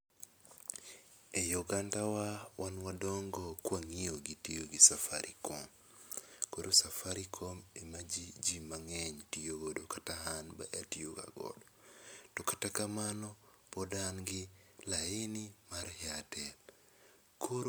Ei ogandawa, wan wadóngo ka wang'iyo gi tiyo gi safaricom. Koro Safaricom ema ji ji mang'eny tiyo godo kata an be atiyoga godo. Tokata kamano, pod an gi laini mar Airtel. Koro